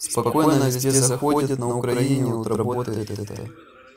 Спокойно везде заходит, на Украине вот работает это